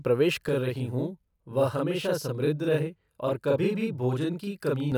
प्रवेश कर रही हूँ, वह हमेशा समृद्ध रहे और कभी भी भोजन की कमी न